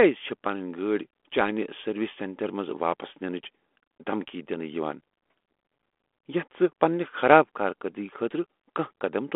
کیٛازِ چھٚے پنٕنۍ گٲڑۍ چانہِ سٔروس سینٹر منزٕ واپس ننٕچ دمکی دِنہٕ یِوان یتھ ژٕ پننہ خراب کار کردگی خٲطرٕ کانٛہہ قدم